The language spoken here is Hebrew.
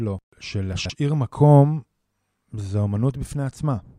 לו שלהשאיר מקום זה אומנות בפני עצמה.